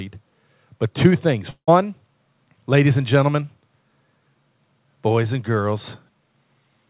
lead. But two things. One, ladies and gentlemen, boys and girls,